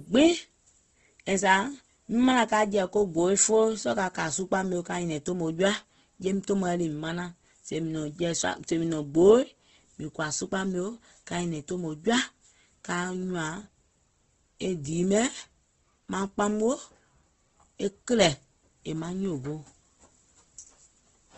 gbiŋ, and zà miŋ manàŋ ka jɛ̀ì ko gbooì foo sɔɔ̀ ka kà sukpà mio ka nyɛ̀nɛ̀ŋ tòmo jɔa, jeim tòmoɛ̀ liiìm manaŋ, sèè mìŋ nɔ̀ŋ jɛ̀i sùà sèè mìŋ nɔ̀ŋ gbooì, mìŋ kɔ̀à sukpà mio ka nyɛ̀nɛ̀ŋ tòmo jɔa, kaa nyùàŋ e dii mɛ̀, maŋ kpamò, e kilɛ̀, yèè maŋ nyòògoò.